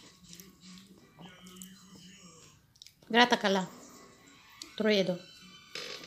Grata cala. Troedo.